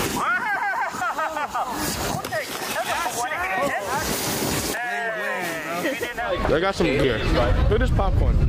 They got some good here. Who does popcorn.